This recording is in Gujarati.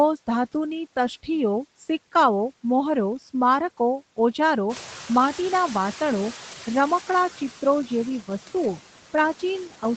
ધાતુની તષ્ઠીઓ સિક્કાઓ મહોરો સ્મારકો ઓજારો માટીના વાસણો રમકડાં ચિત્રો જેવી વસ્તુઓ પ્રાચીન